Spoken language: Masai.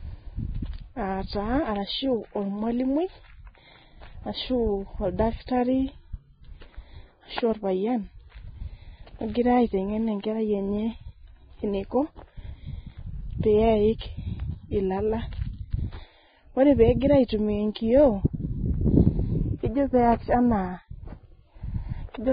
qtaa ormalimui ashu oladakitari ashu orpayian egira aitengen enkerai enye eniko peik ilala ore oegira aitumia enkiyoo na kejo peas ana kejo